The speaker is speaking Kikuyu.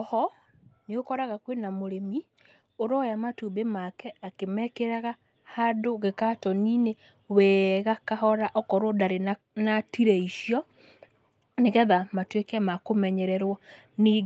Oho, nĩũkoraga kwĩna mũrĩmi, ũroya matumbĩ make akĩmekĩraga handũ gĩkatoni-inĩ, wega kahora akorwo ndarĩ na na tiree icio, nĩgetha matwĩke makũmenyererwo, ningĩ,